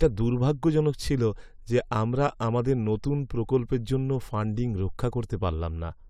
এটা দুর্ভাগ্যজনক ছিল যে আমরা আমাদের নতুন প্রকল্পের জন্য ফাণ্ডিং রক্ষা করতে পারলাম না।